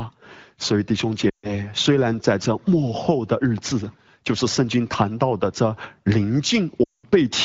所以弟兄姐妹，虽然在这幕后的日子，就是圣经谈到的这临近我被